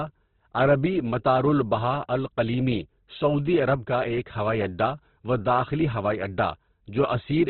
عربی مطار أبها الإقليمي سعودی عرب کا ایک ہوائی اڈا و داخلی ہوائی اڈا جو عسیر